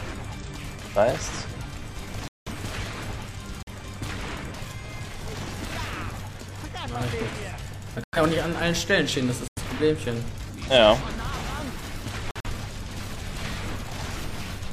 Reißt. Ah, Man ja auch nicht an allen Stellen stehen, das ist Problemchen. Ja.